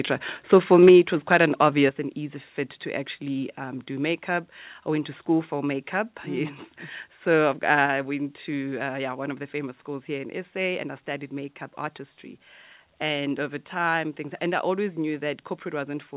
So for me, it was quite an obvious and easy fit to actually um, do makeup. I went to school for makeup, mm. yes. So uh, I went to, uh, yeah, one of the famous schools here in SA and I studied makeup artistry and over time things and i always knew that corporate wasn't for